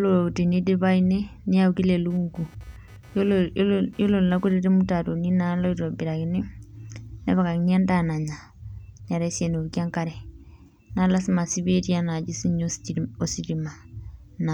Iyiolo tenidipayu ine niyau kila elukung'u iyiolo iyiolo iyiolo nena kutitik mutaroni naa loitobirakini nepikakini endaa nanya neetai sii enewokie enkare naa lazima sii peetii ena aji siinye osisti ositima